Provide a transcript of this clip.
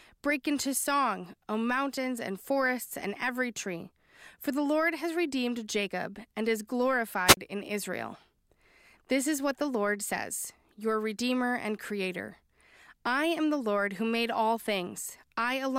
Break into song, O mountains and forests and every tree. For the Lord has redeemed Jacob and is glorified in Israel. This is what the Lord says, your Redeemer and Creator. I am the Lord who made all things. I alone